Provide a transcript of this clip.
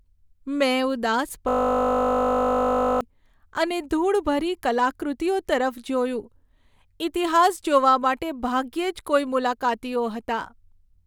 મેં ઉદાસપણે અને ધૂળભરી કલાકૃતિઓ તરફ જોયું. ઈતિહાસ જોવા માટે ભાગ્યે જ કોઈ મુલાકાતીઓ હતા.